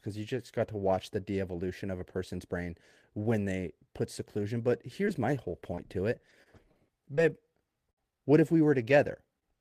because you just got to watch the de-evolution of a person's brain when they put seclusion, but here's my whole point to it. Babe, what if we were together?